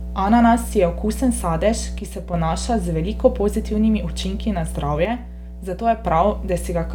Ananas je okusen sadež, ki se ponaša z veliko pozitivnimi učinki na zdravje, zato je prav, da si ga